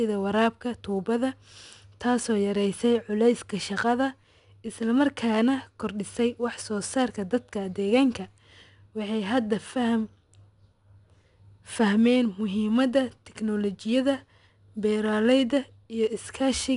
sida warabka tubada taso yareysey culeska shaqada islamrka kordise waxsosarka dadka deganka wexey hda fahmeen muhiimada teknolojiyada beraleyda iyo iskashiga